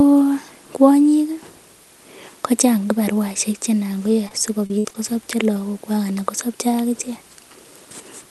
kwonyik ih kochang kibaruaisiek chenan koyoe sikobit kosopchi lakok kwak anan kosopcho ak ichek